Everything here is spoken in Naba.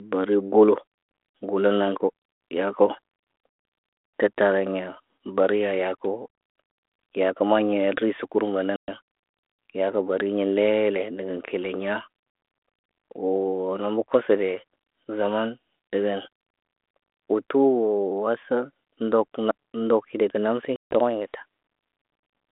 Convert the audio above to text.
bari golo, gulo nan ko ya ko. Tetariɲa bariya yaako. Yaako moɲa er ris kurmo naan nan. Yaku bariyin leele dəgən kileɲa woo nombo kosode zaman deden. Utu wo hasa ndok nak ndok kile te namsiɲa toroɲeta.